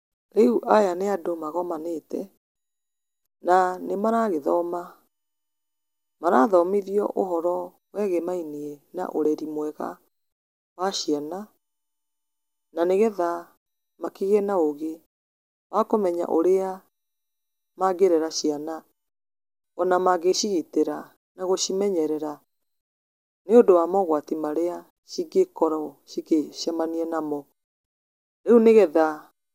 Riu aya ni andũ magomanĩte, na nĩ maragĩthoma, marathomithio ũhoro wĩgĩmainie na ũreri mwega wa ciana, na nĩgetha makĩgĩe na ũgĩ wa kũmenya ũrĩa mangĩrera ciana ona mangĩcigitĩra, na gũcimenyerera, nĩ undũ wa mogwati marĩa cingĩkorwo cigĩcemania namo. Rĩu nĩgetha